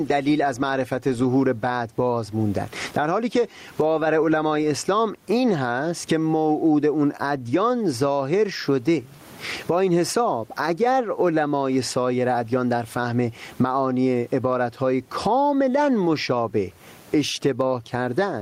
دلیل از معرفت ظهور بعد باز موندن در حالی که باور علمای اسلام این هست که موعود اون ادیان ظاهر شده با این حساب اگر علمای سایر ادیان در فهم معانی عبارتهای کاملا مشابه اشتباه کردند